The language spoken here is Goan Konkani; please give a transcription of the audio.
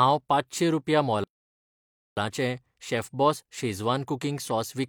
हांव पांचशें रुपया मोलाचें शेफबॉस शेझवान कुकिंग सॉस